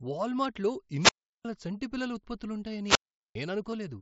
వాల్మార్ట్లో చంటిపిల్లల ఉత్పత్తులు ఉంటాయని నేను అనుకోలేదు.